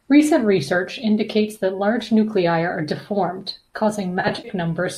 Recent research indicates that large nuclei are deformed, causing magic numbers